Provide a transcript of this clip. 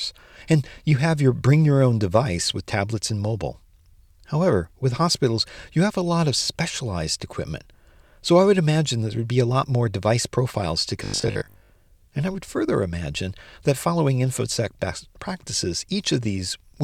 and you have your bring your own device with tablets and mobile. However, with hospitals, you have a lot of specialized equipment. So I would imagine that there would be a lot more device profiles to consider. And I would further imagine that following InfoSec best practices, each of these